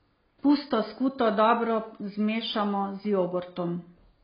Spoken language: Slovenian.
Pusto skuto dobro zmešamo z jogurtom.